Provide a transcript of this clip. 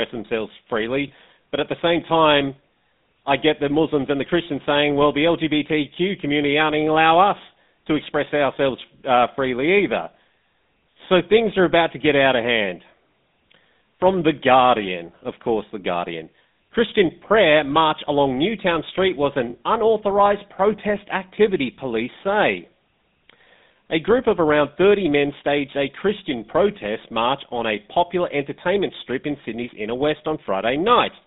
themselves freely. But at the same time, I get the Muslims and the Christians saying, well, the LGBTQ community aren't allowing us to express ourselves uh, freely either. So things are about to get out of hand. From The Guardian, of course, The Guardian. Christian prayer march along Newtown Street was an unauthorized protest activity, police say. A group of around 30 men staged a Christian protest march on a popular entertainment strip in Sydney's inner west on Friday night.